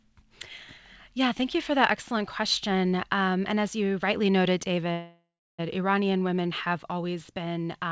Yeah, thank you for that excellent question. Um, and as you rightly noted, David, Iranian women have always been